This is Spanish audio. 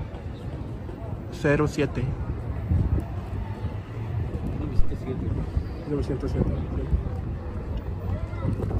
1907. 1907. 1907.